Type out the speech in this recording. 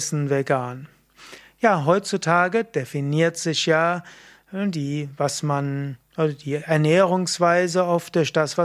essen vegan? Ja, heutzutage definiert sich ja äh, die, was man, also die Ernährungsweise oft durch das,